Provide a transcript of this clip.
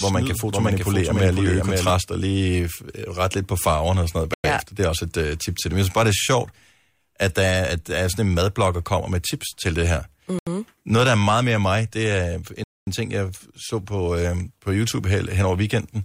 snyd, hvor man kan fotomanipulere med at lige øge kontrast og lige øh, rette lidt på farverne og sådan noget bagefter. Ja. Det er også et øh, tip til det. Men jeg synes bare, det er sjovt, at der, at der er sådan en madblog, der kommer med tips til det her. Mm. Noget, der er meget mere mig, det er en ting, jeg så på, øh, på YouTube hen, hen over weekenden.